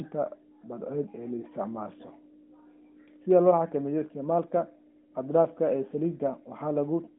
inta badeecad ah ee la isticmaalayo. Si loo xakameeyo isticmaalka xad-dhaafka ah ee saliidda, waxaa lagu